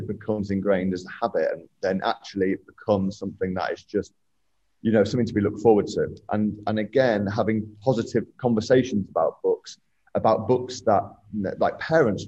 it becomes ingrained as a habit, then actually it becomes something that is just, you know, something to be looked forward to. And and again, having positive conversations about books, about books that like parents